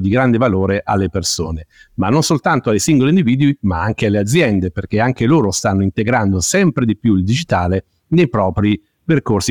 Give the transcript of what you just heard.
di grande valore alle persone, ma non soltanto ai singoli individui, ma anche alle aziende, perché anche loro stanno integrando sempre di più il digitale nei propri percorsi